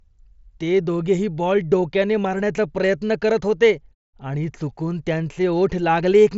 ते दोघेही बॉल डोक्याने मारण्याचा प्रयत्न करत होते आणि चुकून त्यांचे ओठ लागले